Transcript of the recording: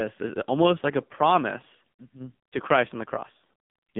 this is almost like a promise mm-hmm. to Christ on the cross.